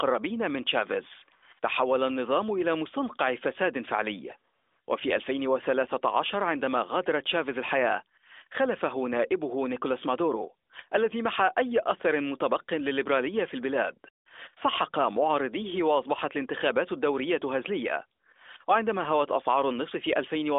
المقربين من تشافيز تحول النظام إلى مستنقع فساد فعلي وفي 2013 عندما غادر تشافيز الحياة خلفه نائبه نيكولاس مادورو الذي محى أي أثر متبق للليبرالية في البلاد سحق معارضيه وأصبحت الانتخابات الدورية هزلية وعندما هوت أسعار النفط في